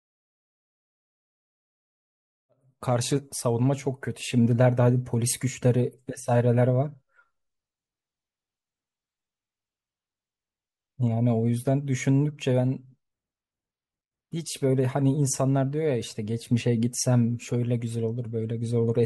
Yersin bir de dışa ta- karşı savunma çok kötü. Şimdilerde hadi polis güçleri vesaireler var. Yani o yüzden düşündükçe ben hiç böyle hani insanlar diyor ya işte geçmişe gitsem şöyle güzel olur, böyle güzel olur.